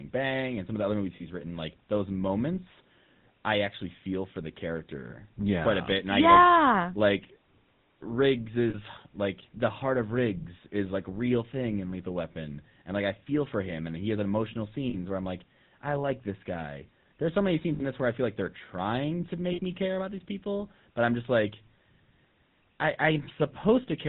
Bang and some of the other movies he's written, like those moments, I actually feel for the character yeah. quite a bit, and I yeah. like like Riggs is like the heart of Riggs is like real thing in Lethal Weapon, and like I feel for him, and he has emotional scenes where I'm like, I like this guy. There's so many scenes in this where I feel like they're trying to make me care about these people, but I'm just like. I, I'm supposed to